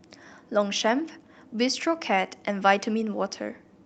Longchamp Bistro Cat and Vitamin Water